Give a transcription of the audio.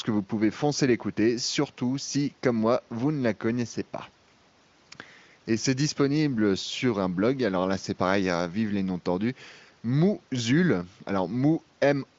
que vous pouvez foncer l'écouter, surtout si, comme moi, vous ne la connaissez pas. Et c'est disponible sur un blog, alors là c'est pareil à hein, vivre les noms tordus. Mouzul, alors Mou